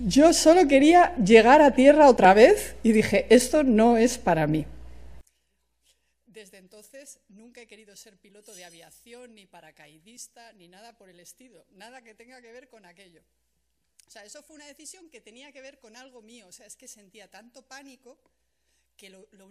Yo solo quería llegar a tierra otra vez y dije, esto no es para mí. Desde entonces nunca he querido ser piloto de aviación, ni paracaidista, ni nada por el estilo, nada que tenga que ver con aquello. O sea, eso fue una decisión que tenía que ver con algo mío, o sea, es que sentía tanto pánico que lo,